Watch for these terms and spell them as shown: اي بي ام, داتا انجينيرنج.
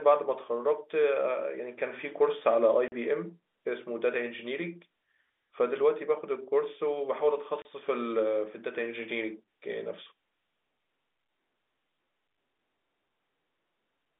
بعد ما اتخرجت آه، يعني كان في كورس على اي بي ام اسمه داتا انجينيرنج فدلوقتي باخد الكورس وبحاول اتخصص في ال في الداتا انجينيرنج نفسه